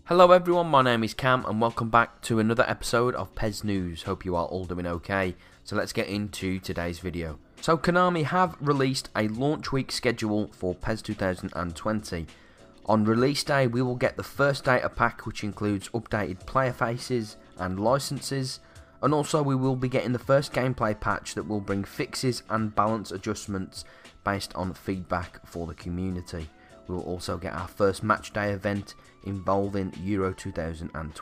Hello everyone, my name is Cam and welcome back to another episode of PES News. Hope you are all doing okay. So let's get into today's video. So Konami have released a launch week schedule for PES 2020 on release day we will get the first data pack which includes updated player faces and licenses and also we will be getting the first gameplay patch that will bring fixes and balance adjustments based on feedback for the community. We will also get our first match day event involving Euro 2020.